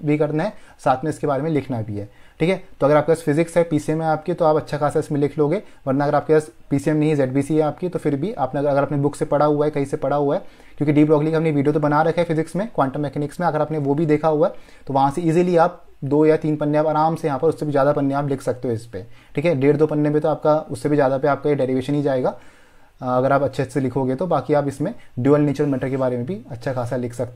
भी करना है साथ में इसके बारे में लिखना भी है ठीक है तो अगर आपके पास फिजिक्स है पीसीएम है आपकी तो आप अच्छा खासा इसमें लिख लोगे वरना अगर आपके पास पीसीएम नहीं जेड है आपकी तो फिर भी आपने अगर अपने बुक से पढ़ा हुआ है कहीं से पढ़ा हुआ है क्योंकि डी ब्रोगली का हमने वीडियो तो बना रखा है फिजिक्स में क्वांटम मैकेनिक्स में अगर आपने वो भी देखा हुआ है तो वहाँ से ईजिली आप दो या तीन पन्ने आप आराम से यहाँ पर उससे भी ज़्यादा पन्ने आप लिख सकते हो इस पर ठीक है डेढ़ दो पन्ने पे तो आपका उससे भी ज़्यादा पे आपका ये डेरिवेशन ही जाएगा अगर आप अच्छे से लिखोगे तो बाकी आप इसमें ड्यूअल नेचुरल मैटर के बारे में भी अच्छा खासा लिख सकते